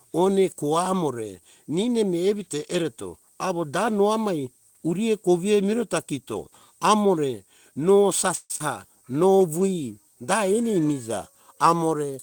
one koa amore, ninemi evito ereto awo da no amai urie kovie mireta kito amo re no sasaha no voi da eni ai mija amore